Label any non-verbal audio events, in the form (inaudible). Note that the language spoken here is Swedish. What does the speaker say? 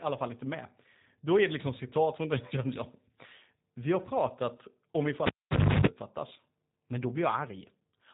alla fall inte med. Då är det liksom citat från den, känns (laughs) Vi har pratat om ifall missuppfattas, men då blir jag arg.